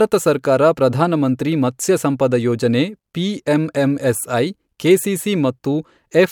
ಸರ್ಕಾರ ಪ್ರಧಾನಮಂತ್ರಿ ಮತ್ಸ್ಯ ಸಂಪದ ಯೋಜನೆ ಪಿಎಂಎಂಎಸ್ ಐ, ಕೆಸಿಸಿ ಮತ್ತು